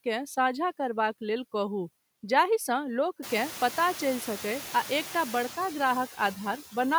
साझा करबाक लेल कहू, जाहिसँ लोककेँ पता चलि सकय आ एकटा बड़का ग्राहक आधार